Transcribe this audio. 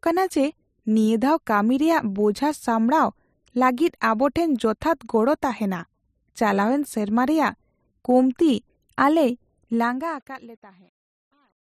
ᱠᱟᱱᱟ ᱡᱮ, ᱱᱤᱭᱟᱹ ᱫᱷᱟᱣ ᱠᱟᱹᱢᱤ ᱨᱮᱭᱟᱜ ᱵᱳᱡᱷᱟ ᱥᱟᱢᱵᱲᱟᱣ ᱞᱟᱹᱜᱤᱫ ᱟᱵᱚ ᱴᱷᱮᱱ ᱡᱚᱛᱷᱟᱛ ᱜᱚᱲᱚ ᱛᱟᱦᱮᱱᱟ ᱾ ᱪᱟᱞᱟᱣᱮᱱ ᱥᱮᱨᱢᱟ ᱨᱮᱭᱟᱜ ᱠᱚᱢᱛᱤ ᱟᱞᱮᱭ ᱞᱟᱸᱜᱟ ᱟᱠᱟᱫ ᱞᱮ ᱛᱟᱦᱮᱸ ᱟᱨ